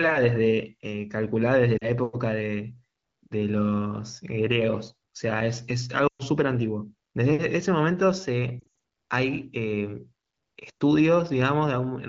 habla desde, eh, calculada desde época de, de los griegos. O sea, es, es algo súper antiguo. Desde ese momento se hay eh, estudios, digamos, de algún- en